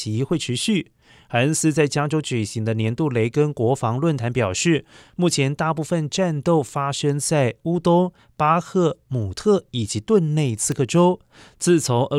期会持续。海恩斯在加州举行的年度雷根国防论坛表示，目前大部分战斗发生在乌东、巴赫姆特以及顿内茨克州。自从俄